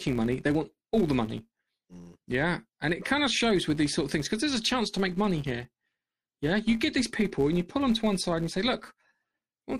money, they want all the money. Mm. Yeah. And it kind of shows with these sort of things because there's a chance to make money here. Yeah. You get these people and you pull them to one side and you say, look,